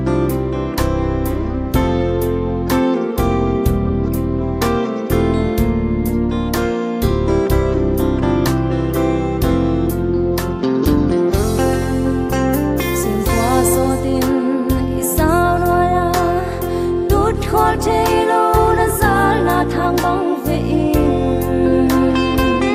khol te lo na zal na thang bang ve in